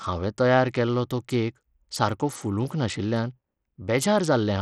हांवें तयार केल्लो तो केक सारको फुलूंक नाशिल्ल्यान बेजार जाल्लें हांव.